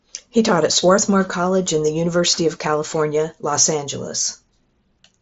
He taught at Swarthmore College and the University of California, Los Angeles.